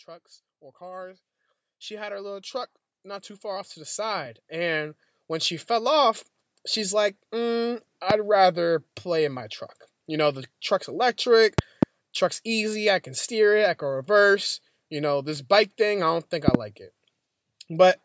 trucks or cars. She had her little truck not too far off to the side, and when she fell off, she's like, mm, "I'd rather play in my truck." You know, the truck's electric, truck's easy. I can steer it. I can reverse. You know, this bike thing, I don't think I like it. But